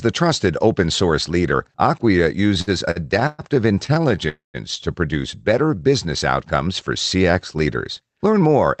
the trusted open source leader, Acquia uses adaptive intelligence to produce better business outcomes for CX leaders. Learn more